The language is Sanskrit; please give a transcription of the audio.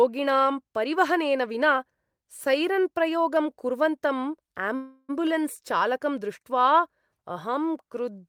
रोगिणां परिवहनेन विना सैरन्प्रयोगं कुर्वन्तं आम्ब्युलेन्स् चालकं दृष्ट्वा अहं क्रुद्धः